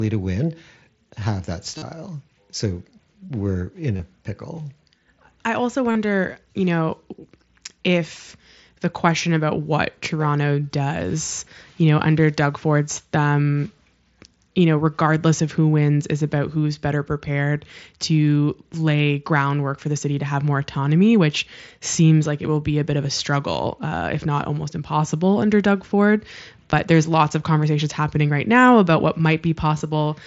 to win have that style. So we're in a pickle. I also wonder, you know, if the question about what Toronto does, you know, under Doug Ford's thumb, you know, regardless of who wins, is about who's better prepared to lay groundwork for the city to have more autonomy, which seems like it will be a bit of a struggle, uh, if not almost impossible, under Doug Ford but there's lots of conversations happening right now about what might be possible,